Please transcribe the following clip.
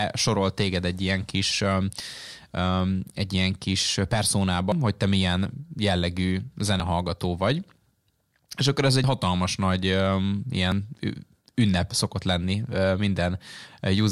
besorol téged egy ilyen kis egy ilyen kis personába, hogy te milyen jellegű zenehallgató vagy. És akkor ez egy hatalmas nagy ilyen ünnep szokott lenni minden